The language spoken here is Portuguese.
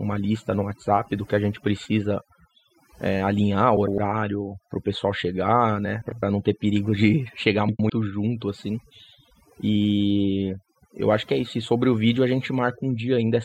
uma lista no WhatsApp do que a gente precisa é, alinhar o horário pro pessoal chegar, né? Pra não ter perigo de chegar muito junto, assim. E eu acho que é isso. E sobre o vídeo, a gente marca um dia ainda